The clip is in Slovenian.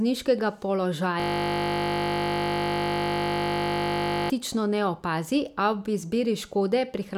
vozniškega položaja praktično ne opazi, a ob izbiri škode